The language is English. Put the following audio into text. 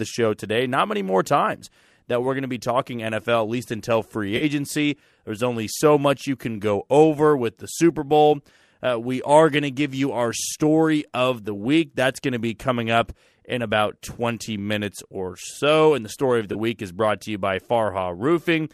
show today. Not many more times that we're going to be talking NFL, at least until free agency. There's only so much you can go over with the Super Bowl. Uh, we are going to give you our story of the week. That's going to be coming up in about 20 minutes or so. And the story of the week is brought to you by Farha Roofing.